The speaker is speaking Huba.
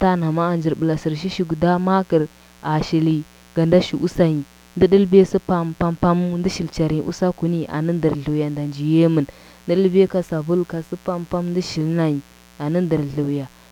maa njir bɚla sɚrshishi guda makɚr a shil ganda shi usanyi ndɚ ɗɚlɚbiya sɚ pam pam pammu ndɚ shil charinyi ubaku ninyi, anɚ ndɚr dluya nda nji yiya mɚn. Ndɚ ɗɚibiya ka babul ka sɚ pam am ndɚ shɚ shilnanyi anɚ ndɚr alaya.